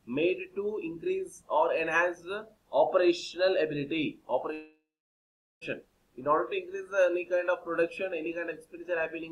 made to increase or enhance the operational ability, operational production. In order to increase any kind of production, any kind of expenditure have been